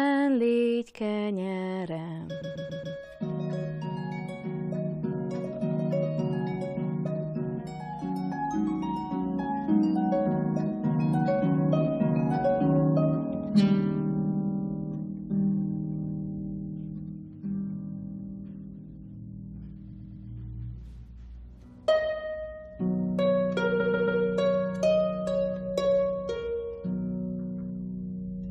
légy kenyerem.